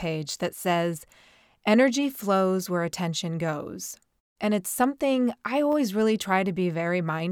page that says, Energy flows where attention goes. And it's something I always really try to be very mindful